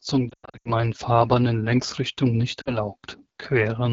der allgemeinen Fahrbahn in Längsrichtung nicht erlaubt, queren